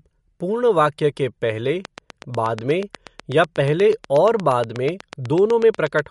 पूर्ण वाक्य के पहले, बाद में या पहले और बाद में दोनों में प्रकट